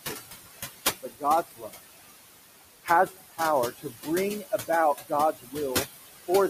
for them. But God's love has the power to bring about God's will for